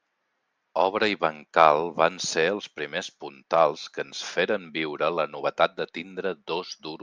Obra i bancal van ser els puntals que ens feren viure la novetat de tindre dos